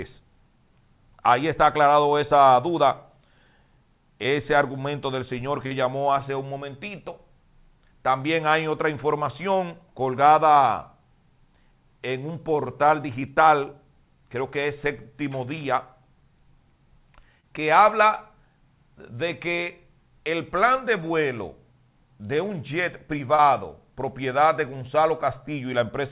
Ahí está aclarado esa duda, ese argumento del señor que llamó hace un momentito. También hay otra información colgada en un portal digital, creo que es séptimo día, que habla de que el plan de vuelo de un jet privado, propiedad de Gonzalo Castillo y la empresa